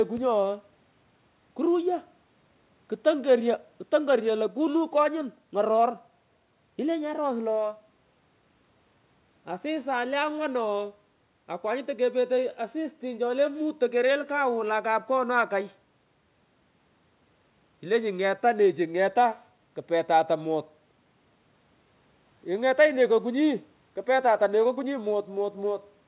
oohmimba kruyo ktongongo kunuchi konyun ngaror ilenyi aros io ooh kumwana asisay le angwan ooh akwangu tokerekoy asistini chole mut tokeregh kaw wolay kopkono akay kumung ilanyi ngeta nechu mutmmh nekokunyi keetata nekokunyi mut mut mut